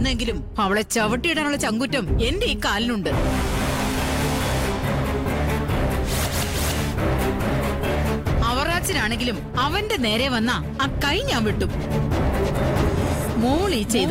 വരുന്നെങ്കിലും അവളെ ചവിട്ടിയിടാനുള്ള ചങ്കുറ്റം എന്റെ ഈ കാലിനുണ്ട് അവറാച്ചനാണെങ്കിലും അവന്റെ നേരെ വന്ന ആ കൈ ഞാൻ വിട്ടു മോൾ ഈ